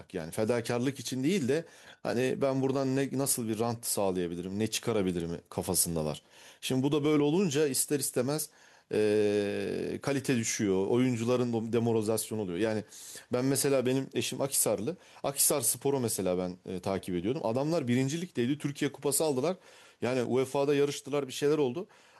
yani fedakarlık için değil de hani ben buradan ne nasıl bir rant sağlayabilirim, ne çıkarabilirim kafasındalar. Şimdi bu da böyle olunca ister istemez eee, kalite düşüyor, oyuncuların demoralizasyonu oluyor. Yani ben mesela benim eşim Akhisarlı. Akhisar Spor'u mesela ben e, takip ediyordum. Adamlar birinci ligdeydi. Türkiye Kupası aldılar. Yani UEFA'da yarıştılar bir şeyler oldu.